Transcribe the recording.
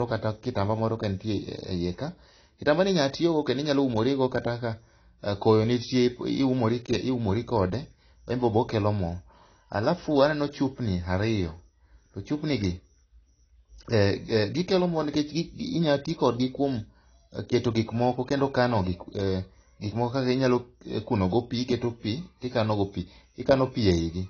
kata kitamba moro kantie iye, ka, kitambani inya tigo kata inya umri go kata koyo nitie, iumori kode, enbo okelo mor. Alafu aneno chupni airyo to chupni gi gikelo mor nikech inya tii kodgi kuom keto gik moko kendo kano gik moko kaginyalo kuno go pii, iketo pii tikano go pii, ikano pii eigi